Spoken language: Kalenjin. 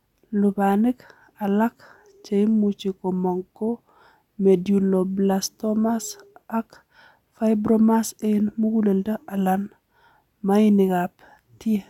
Lubanik alak cheimuch komong' ko medulloblastomas ak fibromas en muguleldo alan maainikab tie.